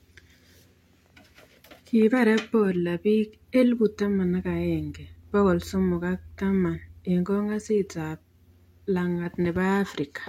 Kiipar ebola bik 11310 eng kongaasis ab langat nebo africa